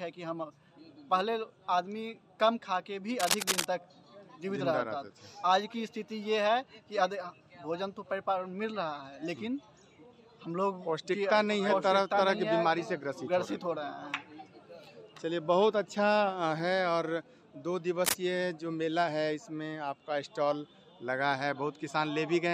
है कि हम पहले आदमी कम खा के भी अधिक दिन तक जीवित रहता था आज की स्थिति ये है कि भोजन तो परिपालन मिल रहा है लेकिन हम लोग पौष्टिकता नहीं है तरह तरह की बीमारी से ग्रसित ग्रसित हो रहे हैं चलिए बहुत अच्छा है और दो दिवसीय जो मेला है इसमें आपका स्टॉल लगा है बहुत किसान ले भी गए